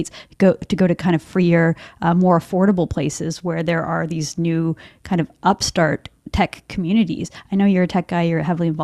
go to go to kind of freer, uh, more affordable places where there are these new kind of upstart tech communities. I know you're a tech guy, you're heavily